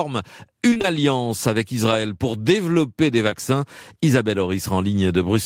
forment une alliance avec Israël pour développer des vaccins. Isabelle Oris en ligne de